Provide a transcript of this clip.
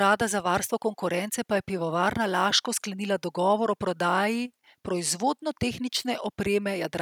urada za varstvo konkurence pa je Pivovarna Laško sklenila dogovor o prodaji proizvodno tehnične opreme